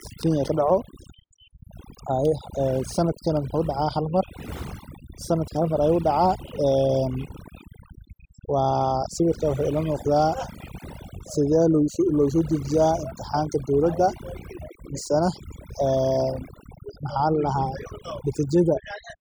adag sanadki hal mar ayuu dacaa qabka telefonka loo isticmaalo cunooyinka ufican tahay wadnaha iyo kansarka qaarkood masdulaagi waxeey leeyihiin faidoyin badan laga helo sir fudud lakin marki lakariyo waxaay tahay waziirka disida